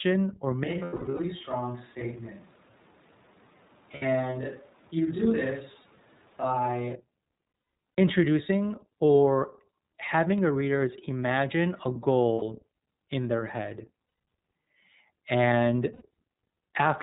or make a really strong statement and you do this by introducing or having your readers imagine a goal in their head. And after